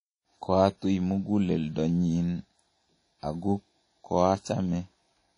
koatui muguleldonyin , aku koachame